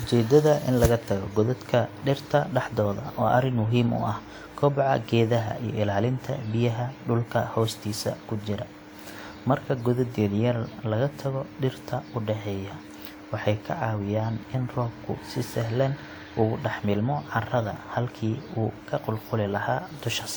Ujeeddada in laga tago godadka dhirta dhaxdooda waa arrin muhiim u ah koboca geedaha iyo ilaalinta biyaha dhulka hoostiisa ku jira. Marka godad yar yar laga tago dhirta u dhexeeya, waxay ka caawiyaan in roobku si sahlan ugu dhex milmo carrada halkii uu ka qulquli lahaa dusha